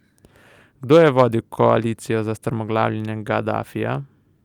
Kdo je vodil koalicijo za strmoglavljenje Gadafija?